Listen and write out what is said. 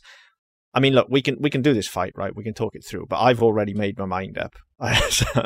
I mean, look, we can we can do this fight, right? We can talk it through, but I've already made my mind up. so,